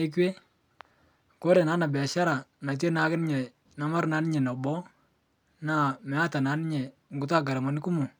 nekwe, kore naa ana beashara natii naake ninye nemera naa ninye neboo, naa meata naa ninye kuntwaa ngamarani kumo